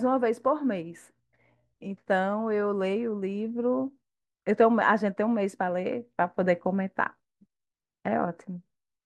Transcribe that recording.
uma vez por mês. Então eu leio o livro, eu tenho, a gente tem um mês para ler, para poder comentar. É ótimo.